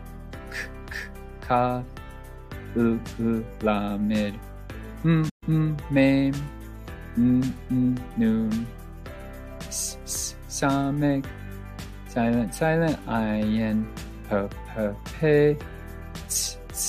k k ka u u lamed m m mem n n noon s s samek, silent, silent, ayin, po, po, pe,